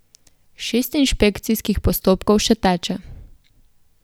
Šest inšpekcijskih postopkov še teče.